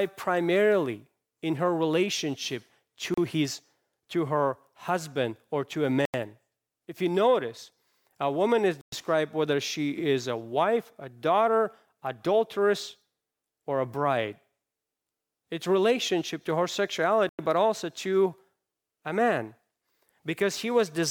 primarily in her relationship to his to her husband or to a man. If you notice, a woman is described whether she is a wife, a daughter, adulteress, or a bride. Its relationship to her sexuality, but also to a man. Because he was